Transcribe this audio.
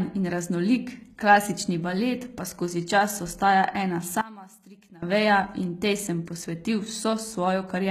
in raznolik, klasični balet pa skozi čas ostaja ena sama striktna veja in tej sem posvetil vso svojo